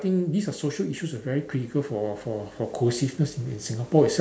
think these are social issues are very critical for for for cohesiveness in Singapore itself